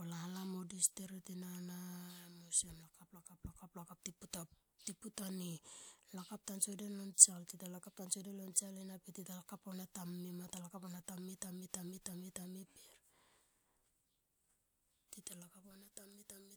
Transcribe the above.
kolala mo di steret enana em osem lakap, lakap, lakap, lakap, lakap tiputa ti pu tane lakap tansoden lonsal tilakap tansoden lo nsal per tita lakap aunia tamem ma talakap aunia tame, tame, tame per tita lakap aunia tame, tame,